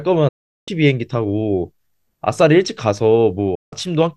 거면 비행기 타고 아싸리 일찍 가서 뭐 아침도 한